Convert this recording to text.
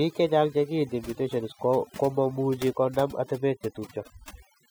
Biik chechang' che kiinti mutations chu komo muchi konom atepet che tupcho.